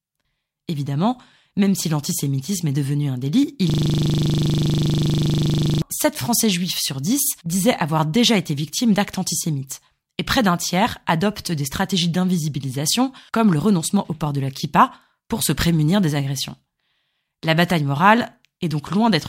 Évidemment, même si l'antisémitisme est devenu un délit, il 7 Français juifs sur 10 disaient avoir déjà été victimes d'actes antisémites. Et près d'un tiers adoptent des stratégies d'invisibilisation, comme le renoncement au port de la kippa, pour se prémunir des agressions. La bataille morale est donc loin d'être